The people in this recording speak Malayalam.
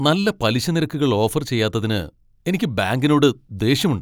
നല്ല പലിശ നിരക്കുകൾ ഓഫർ ചെയ്യാത്തതിന് എനിക്ക് ബാങ്കിനോട് ദേഷ്യമുണ്ട്.